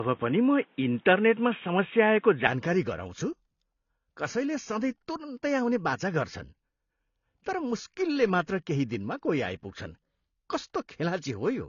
पनि म इन्टेरनेटमा समस्या आएको जानकारी गराउँछु, कसैले सधैँ तुरुन्तै आउने वाचा गर्छन्। तर मुस्किलले मात्र केही दिनमा कोही आइपुग्छन्। कस्तो खेलाँची हो यो!